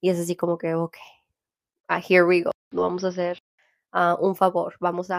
y es así como que, ok, ah, here we go, vamos a hacer ah, un favor, vamos